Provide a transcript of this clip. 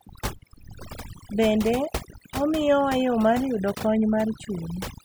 Bende, omiyowa yo mar yudo kony mar chuny,